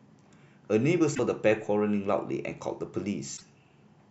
a neighbour saw the pair quarrelling loudly and called the police